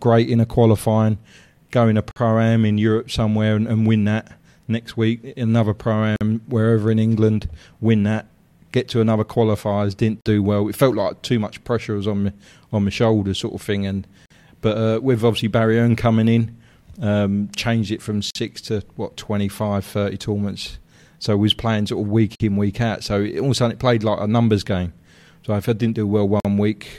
great in a qualifying, go in a pro am in Europe somewhere and, and win that. Next week, another pro am wherever in England, win that. Get to another qualifiers, didn't do well. It felt like too much pressure was on me, on my shoulders, sort of thing. And but uh, with obviously Barry Hearn coming in, um, changed it from six to what 25, 30 tournaments so we was playing sort of week in, week out. So it, all of a sudden it played like a numbers game. So if I didn't do well one week,